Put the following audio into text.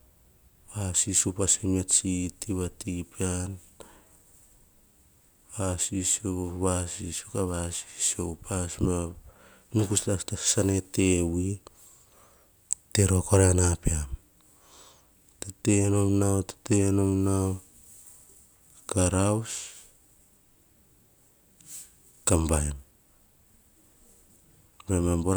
vasisio upas me am buar tena rova kora na pean. Vasisio ka vasisio upas me am buar tena rova kora na pean, tete nom nau, tete nom nau, karaus ka baini